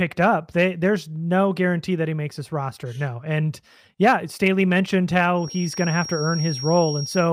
picked up. They there's no guarantee that he makes this roster. No, and yeah, Staley mentioned how he's going to have to earn his role, and so